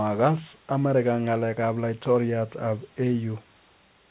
Maakas amerika ngalek ab laitoriat ab AU